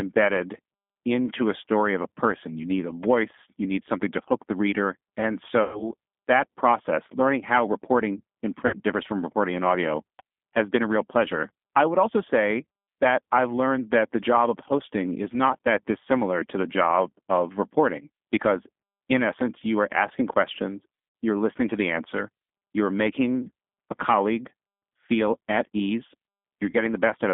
embedded into a story of a person. You need a voice, you need something to hook the reader. And so that process, learning how reporting in print differs from reporting in audio, has been a real pleasure. I would also say that I've learned that the job of hosting is not that dissimilar to the job of reporting, because in essence, you are asking questions, you're listening to the answer, you're making a colleague feel at ease you're getting the best out of